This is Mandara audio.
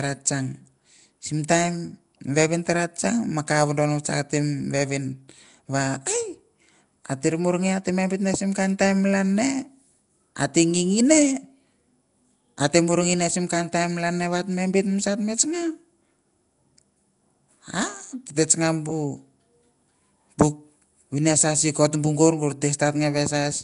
tara tsang sim taim mi vevin tara tsang mi ka a vodon vatsakte mi vevin, va ai ate ra morangei ate me bet sim kain taim malan ne, ate ngingi ne, ate morngei sim kain taim malan ne va te me bet misa vat me tsanga. A tete tsanga bu puk vinesas i kotubu gor, gor te stat nge vesas,